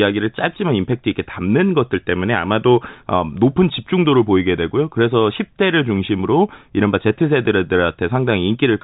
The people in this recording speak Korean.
이야기를 짧지만 임팩트 있게 담는 것들 때문에 아마도 어, 높은 집중도를 보이게 되고요. 그래서 10대를 중심으로 이른바 Z세대들한테 상당히 인기를